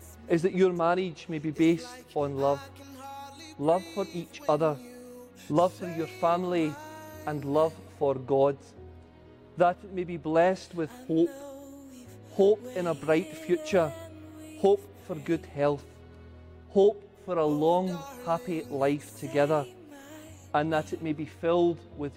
is that your marriage may be based on love. Love for each other, love for your family, and love for God that may be blessed with hope hope in a bright future, hope for good health, hope for a long, happy life together, and that it may be filled with